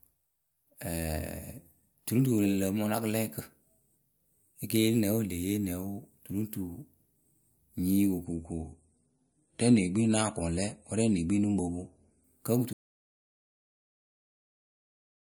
tu ru ŋ tu wǝ lǝǝmɨ wɨla kɨlɛɛkǝ e ke yeli nɛ o, e lee yee nɛ o, tu ru ŋ tu nyi koko rɛ lee kpii ŋ náa kʊ ŋ lɛ wǝ́ rɛ ŋ nee kpii ŋ nɨ ŋ po poŋ. Kǝ́ kɨto?